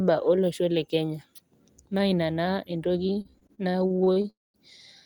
olosho le Kenya. Naa Ina naa entoki napuoi